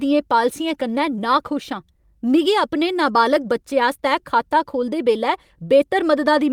दियें पालसियें कन्नै नाखुश आं। मिगी अपने नाबालग बच्चे आस्तै खाता खोह्लदे बेल्लै बेह्तर मददा दी